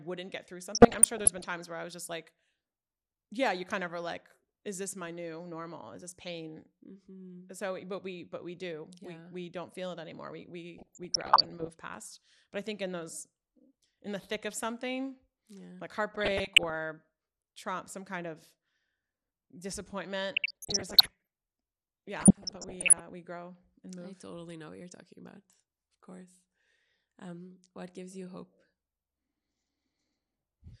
wouldn't get through something? I'm sure there's been times where I was just like yeah, you kind of are like is this my new normal? Is this pain? Mm-hmm. So, but we, but we do, yeah. we, we don't feel it anymore. We, we, we grow and move past. But I think in those, in the thick of something yeah. like heartbreak or Trump, some kind of disappointment, you're just like, yeah, yeah. but we, uh, we grow and move. I totally know what you're talking about. Of course. Um, what gives you hope?